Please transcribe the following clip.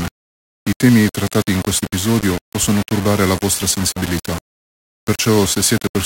i temi trattati in questo episodio possono turbare la vostra sensibilità, perciò se siete persone